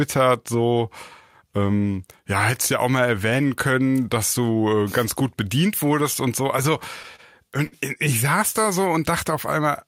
getwittert, so, ähm, ja, hättest ja auch mal erwähnen können, dass du äh, ganz gut bedient wurdest und so. Also, ich saß da so und dachte auf einmal,